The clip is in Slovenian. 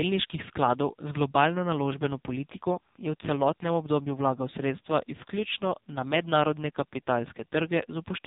delniških skladov z globalno naložbeno politiko je v celotnem obdobju vlagal sredstva izključno na mednarodne kapitalske trge z